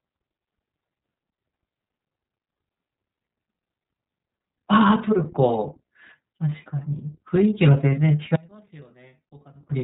ああー、トルコ。確かに。雰囲気が全然違いますよね。他の国